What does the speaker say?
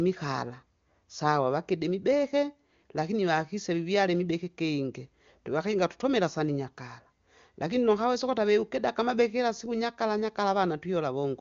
mikhala, sawa vagebe mibehe, lakini vahikise viyale mibehe gingi, wahenga tutmila sani nyaka, lakini hawesu kuta vigedaga mabehe kila siku nyakala nyakala vana twihola vongoswi